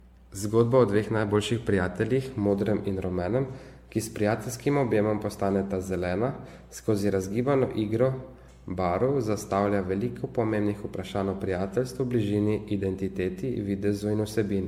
Zgodba o dveh najboljših prijateljih, modrem in rumenem, ki s prijateljskim objemom postaneta zelena, skozi razgibano igro barv zastavlja veliko pomembnih vprašanj o prijateljstvu, bližini, identiteti, videzu in vsebini.